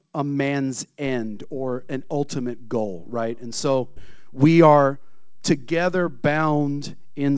a man's end or an ultimate goal, right? And so we are together bound in